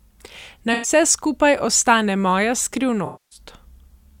Naj vse skupaj ostane moja skrivnost.